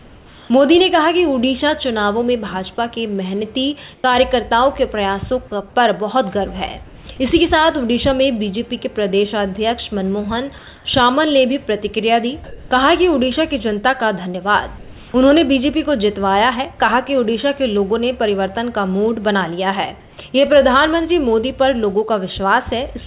मोदी ने कहा कि उड़ीसा चुनावों में भाजपा के मेहनती कार्यकर्ताओं के प्रयासों का पर बहुत गर्व है इसी के साथ उड़ीसा में बीजेपी के प्रदेश अध्यक्ष मनमोहन शामल ने भी प्रतिक्रिया दी कहा कि उड़ीसा की जनता का धन्यवाद उन्होंने बीजेपी को जितवाया है कहा कि उड़ीसा के लोगों ने परिवर्तन का मूड बना लिया है ये प्रधानमंत्री मोदी पर लोगों का विश्वास है इसलिए